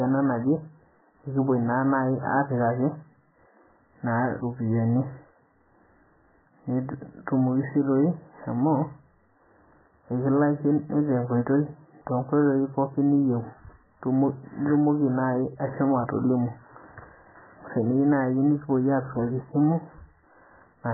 naaje nikipuoi apikaki eropiani netumoki sii amu ekilakini too nkoitoi pookin niyieu naitumoki naaji ahomo atolimu teniyieu nikipuoi apikaki esimu naa